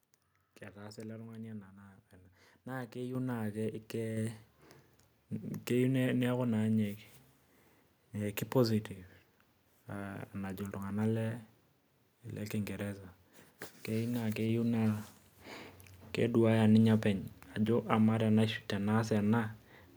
ketaasa ele tengani ena wena.na keyieu neeku naa ninye kipositive enajo ltungank lekingereza. keyieu naa keduaya ninye openy ajo amaa tenas ena